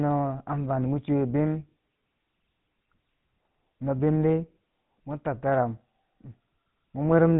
no amfani mwa chuweu bwim, no bwim di mon tattaram mo mwenum